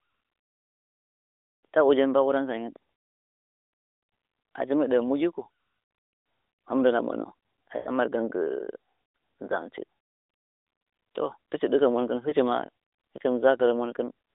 ta ujin mba wura nzanyih achi mɨ ɗɚhe mugiku hɨmɨna monu ai madɨkɨngɚn gɨ nzanchi to tɨchi ɓetɚ monkɨh hɨchi ma hɨch za’akɨrɚ monkɨh